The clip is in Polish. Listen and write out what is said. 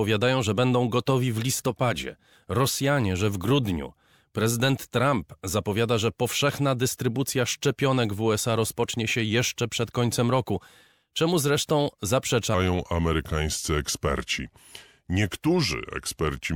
zapowiadają, że będą gotowi w listopadzie, Rosjanie, że w grudniu. Prezydent Trump zapowiada, że powszechna dystrybucja szczepionek w USA rozpocznie się jeszcze przed końcem roku, czemu zresztą zaprzeczają amerykańscy eksperci. Niektórzy eksperci